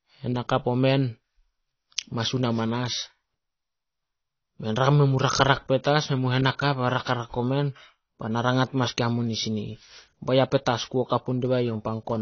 hen hakap o men masun amanas. Men men mu rakak petas, men mu hen hakap be men rarak omen, bai na rangat petas gun hamunisin i ih, "Bai yah petas kuo kapu dibai youh pan